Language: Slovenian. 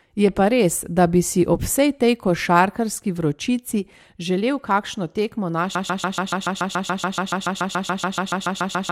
Je pa res, da bi si ob vsej tej košarkarski vročici želel kakšno tekmo naših lokalu